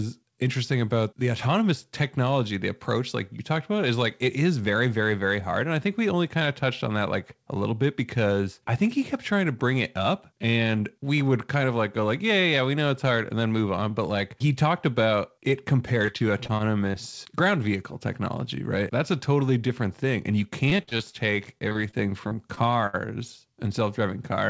was interesting about the autonomous technology, the approach like you talked about is like it is very, very, very hard. And I think we only kind of touched on that like a little bit because I think he kept trying to bring it up and we would kind of like go like, yeah, yeah, we know it's hard and then move on. But like he talked about it compared to autonomous ground vehicle technology, right? That's a totally different thing. And you can't just take everything from cars and self-driving cars